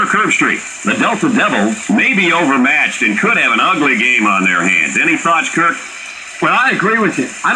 Herbstreit. The Delta Devils may be overmatched and could have an ugly game on their hands. Any thoughts, Kirk? Well, I agree with you. I